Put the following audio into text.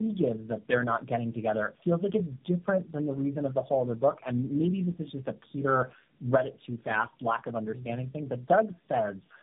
gives that they're not getting together feels like it's different than the reason of the whole other book. And maybe this is just a Peter read it too fast, lack of mm-hmm. understanding thing. But Doug says,